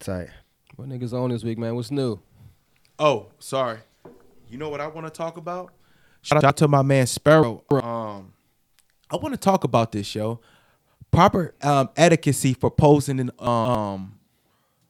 tight. What niggas on this week, man? What's new? Oh, sorry. You know what I want to talk about? Shout out to my man Sparrow. Um, I want to talk about this, show. Proper um, etiquette for posing and um,